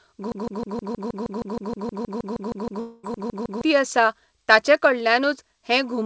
आसा, ताचे कडल्यानूच हें घुमट